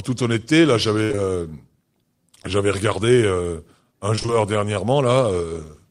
toute honnêteté, là j'avais euh, regardé un joueur dernièrement là